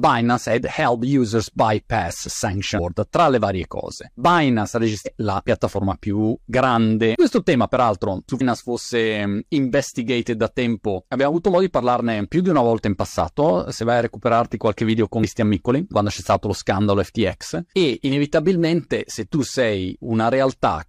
Binance had helped users bypass sanctions world, tra le varie cose. Binance registrato la piattaforma più grande questo tema, peraltro, sul Binance fosse mm, investigated da tempo, abbiamo avuto modo di parlarne più di una volta in passato, se vai a recuperarti qualche video con Christian Miccoli, quando c'è stato lo scandalo FTX, e inevitabilmente se tu sei una realtà